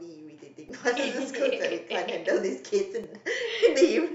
irritating ones cause like we can't handle these kids in in the